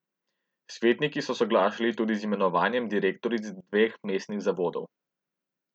Svetniki so soglašali tudi z imenovanjem direktoric dveh mestnih zavodov.